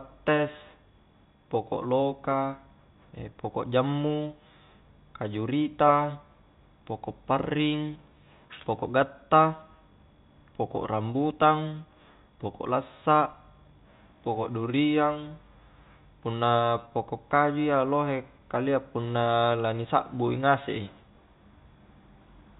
pattes, poko' loka, ee poko' jammu, kaju rita, poko' parring poko' gatta, poko' rambutang poko' lassa', poko duriang, punna poko' kajua iya lohe kalia punna lani sakbu i ngasek i